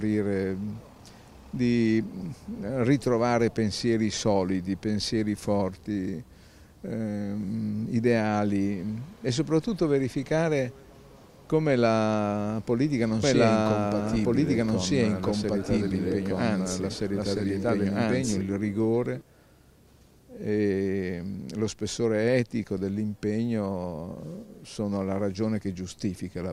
scoprire, di ritrovare pensieri solidi, pensieri forti, Ehm, ideali e soprattutto verificare come la politica non sia incompatibile con la serietà dell'impegno, anzi la serietà dell'impegno, il rigore e lo spessore etico dell'impegno sono la ragione che giustifica la